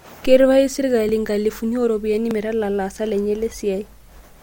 Keirriwaki sirkali lkansulani ropiyiani metalaa laasak lenye lesai